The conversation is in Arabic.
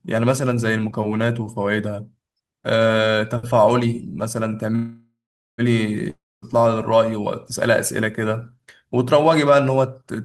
يعني مثلا زي المكونات وفوائدها آه، تفاعلي مثلا تعملي استطلاع للرأي وتسألي أسئلة كده وتروجي بقى ان هو ت- ت-